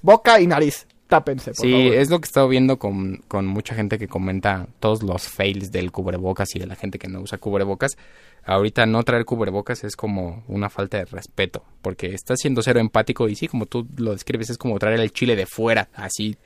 boca y nariz tápense. Por sí, es lo que he estado viendo con, con, mucha gente que comenta todos los fails del cubrebocas y de la gente que no usa cubrebocas. Ahorita no traer cubrebocas es como una falta de respeto, porque estás siendo cero empático y sí, como tú lo describes, es como traer el chile de fuera, así,